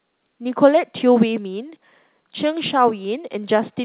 Nicolette Teo Wei Min Zeng Shouyin and Justin